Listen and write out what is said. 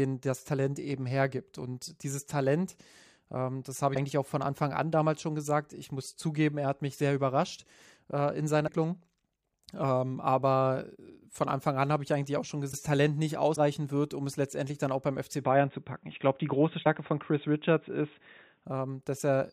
den das Talent eben hergibt. Und dieses Talent, ähm, das habe eigentlich auch von Anfang an damals schon gesagt. Ich muss zugeben, er hat mich sehr überrascht äh, in seiner Entwicklung. Ähm, aber von Anfang an habe ich eigentlich auch schon dieses Talent nicht ausreichen wird, um es letztendlich dann auch beim FC Bayern zu packen. Ich glaube, die große Stärke von Chris Richards ist, ähm, dass er